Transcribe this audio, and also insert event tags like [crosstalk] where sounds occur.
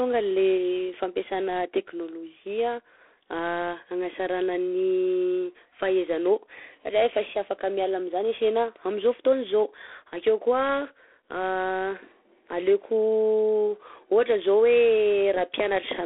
longany le fampiasana teknaolozia, [hesitation] agnasarana ny fahaizanao satria efa sy afaka miala amin'izany ansena amin'izao fotoagna zao, ake koa [hesitation] aleo koa ohatra zao hoe mpianatra